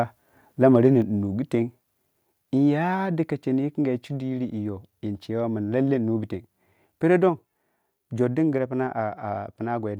lamrenni nnugu teng yii ya dikachenne wukange chudu yiri yii yo wunchewei min lallei nnubu teng perondong jordun gyra pine a'a piina gwiidina